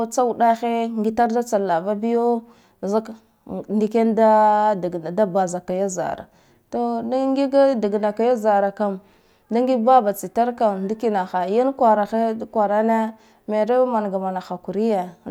tsa wuɗahe ngitar da tsan lava biyo zak ndiken da bazakyi zara, to da ngige dagna ki zara kam da ngiga baba tsitar kam ndikinaha yan kwaraha yud kwarane mero manga mana hakuriya